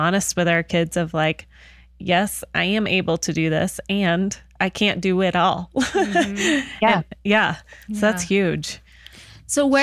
honest with our kids of like yes, I am able to do this and I can't do it all. Mm-hmm. Yeah. and, yeah. So that's huge. So where